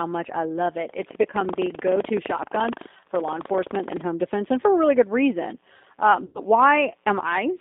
much I love it. It's become the go to shotgun for law enforcement and home defense, and for a really good reason. Uh, but why am I